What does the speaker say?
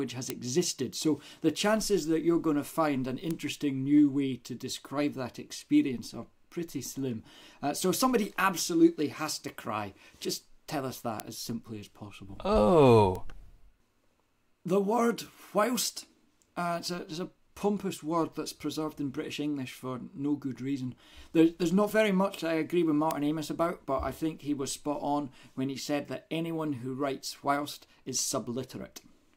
has existed. So the chances that you're going to find an interesting new way to describe that experience are pretty slim. Uh, so somebody absolutely has to cry. Just Tell us that as simply as possible. Oh. The word whilst, uh, it's, a, it's a pompous word that's preserved in British English for no good reason. there's not very much I agree with Martin Amis about, but I think he was spot on when he said that anyone who writes whilst is subliterate.